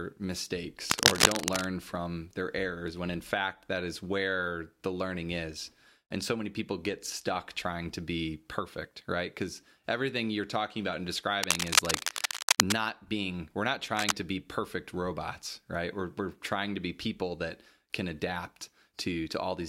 mistakes or don't learn from their errors when in fact that is where the learning is. And so many people get stuck trying to be perfect, right? Because everything you're talking about and describing is like not being, we're not trying to be perfect robots, right? We're, we're trying to be people that can adapt to to all these